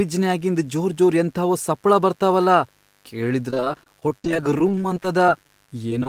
ಫ್ರಿಜ್ಜನ್ಯಾಗಿಂದ್ ಜೋರ್ ಜೋರ್ ಎಂಥಾವೊ ಸಪ್ಪಳಾ ಬರ್ತಾವಲಾ ಕೇಳಿದ್ರ ಹೊಟ್ಯಾಗ್ ರುಂ ಅಂತದ, ಏನೋ